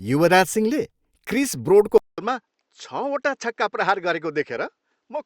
युवराज सिंहले क्रिस ब्रोडको बलमा छवटा छक्का प्रहार गरेको देखेर म